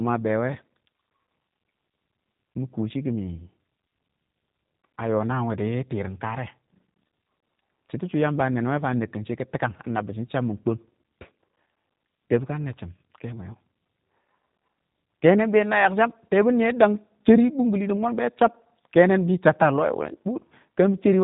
mɔ mə bɛ wɛ, mɪ kɔɔ shɪ kʊ mɪ ə yɔɔn ɪng nə wɪɪ dɪ tɪn kərɛ, shɪdo shʊ ɪng yəmbə ə nɛn wɛ fə ə nɛkɪn dɪ tɪkəng ə nəbbɔ shɪn chəp ɪng mʊn kɔɔn, dɛb kə nəm shɪn kɛ mwɛ wʊ, kɪnɛ ɪng bɛɛn ə yəng shəm ,tɛɛbʊn nɪyɛ dəng shərɪ bʊnkɪlɪ dɪ mɔn bɛ cəp, kɛnɛ nɪ bɛn chəbtə lʊ yɛ wʊrɛn shɛ ,kə mɪ shərɪ